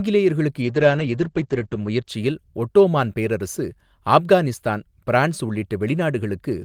ஆங்கிலேயர்களுக்கு எதிரான எதிர்ப்பைத் திரட்டும் முயற்சியில் ஒட்டோமான் பேரரசு, ஆப்கானிஸ்தான், பிரான்ஸ் உள்ளிட்ட வெளிநாடுகளுக்கு